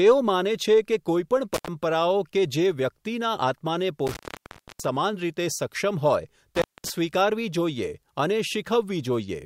તેઓ માને છે કે કોઈપણ પરંપરાઓ કે જે વ્યક્તિના આત્માને સમાન રીતે સક્ષમ હોય સ્વીકારવી જોઈએ અને શીખવવી જોઈએ.